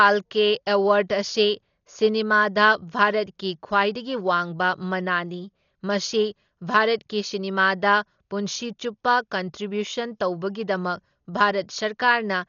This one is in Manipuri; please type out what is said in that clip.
ꯐꯥꯂꯀꯦ ꯑꯦꯋꯥꯔꯗ ꯑꯁꯤ ꯁꯤꯅꯦꯃꯥꯗꯥ ꯚꯥꯔꯠꯀꯤ ꯈ꯭ꯕꯥꯏꯗꯒꯤ ꯋꯥꯡꯕ ꯃꯅꯥꯅꯤ, ꯃꯁꯤ ꯚꯥꯔꯠꯀꯤ ꯁꯤꯅꯦꯃꯥꯗ ꯄꯨꯟꯁꯤ ꯆꯨꯞꯄ ꯀꯟꯇ꯭ꯔꯤꯕ꯭ꯌꯨꯁꯟ ꯇꯧꯕꯒꯤꯗꯃꯛ ꯚꯥꯔꯠ ꯁꯔꯀꯥꯔꯅ